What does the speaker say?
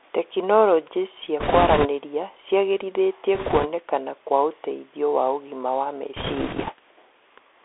Tekinoronjĩ cia kũaranĩria ciagĩrithĩtie kuonekana kwa ũteithio wa ũgima wa meciria